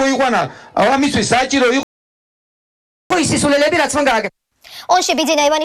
შემოიყვანა ამისთვის საჭირო იყო ისისულელები რაც მან გააკეთა ონში ბიძინა